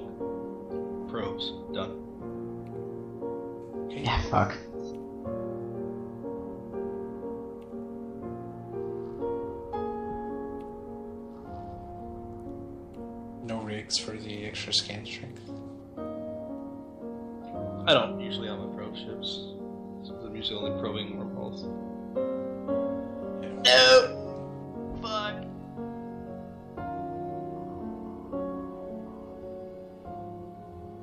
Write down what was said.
crows. Done. Yeah, fuck. No rigs for the extra scan strength. I don't usually on the probe ships. I'm usually only probing wormholes. Yeah. No!